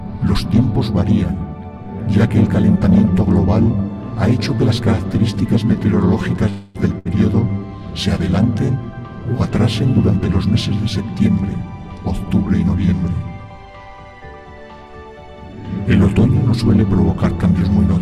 los tiempos varían ya que el calentamiento global ha hecho que las características meteorológicas del periodo se adelanten o atrasen durante los meses de septiembre, octubre y noviembre. El otoño no suele provocar cambios muy